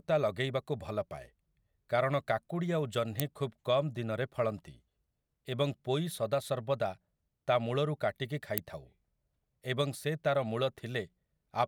ଲତା ଲଗେଇବାକୁ ଭଲ ପାଏ, କାରଣ କାକୁଡ଼ି ଆଉ ଜହ୍ନି ଖୁବ୍ କମ ଦିନରେ ଫଳନ୍ତି । ଏବଂ ପୋଇ ସଦା ସର୍ବଦା ତା ମୂଳରୁ କାଟିକି ଖାଇଥାଉ ଏବଂ ସେ ତା'ର ମୂଳ ଥିଲେ